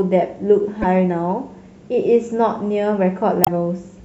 debt look high now it is not near record levels